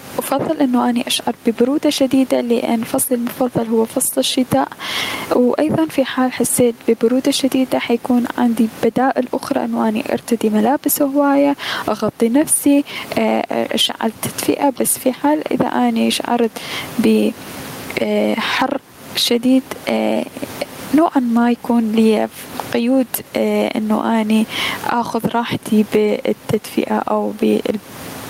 افضل ان اشعر بالبرودة الشديدة لأن فصلي المفضل هو فصل الشتاء و ايضا في حال حسيت ببرودة شديدة حيكون عندي بدائل اخرى انو اني ارتدي ملابس هواية، اغطي نفسي، اي - اشعل تدفئة بس في حال اذا اني شعرت ب اي- حر شديد اي- نوعا ما يكون ليا قيود انو اني اخذ راحتي بالتدفئة و